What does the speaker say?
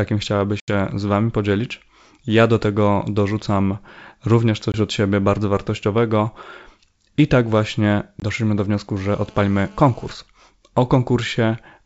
takim chciałaby się z Wami podzielić? Ja do tego dorzucam również coś od siebie bardzo wartościowego. I tak właśnie doszliśmy do wniosku, że odpalimy konkurs. O konkursie